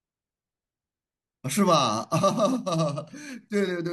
是吧？啊，对对对